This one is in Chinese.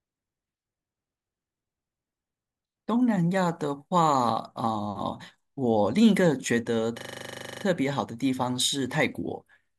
东南亚的话，啊，我另一个觉得特别好的地方是泰国。